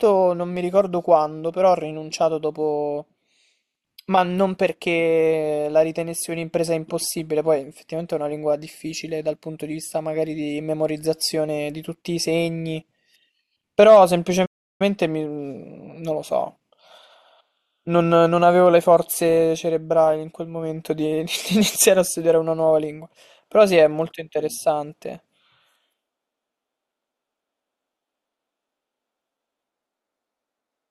non mi ricordo quando, però ho rinunciato dopo, ma non perché la ritenessi un'impresa impossibile, poi effettivamente è una lingua difficile dal punto di vista magari di memorizzazione di tutti i segni, però semplicemente mi- non lo so, non, non avevo le forze cerebrali in quel momento di, di iniziare a studiare una nuova lingua, però sì, è molto interessante.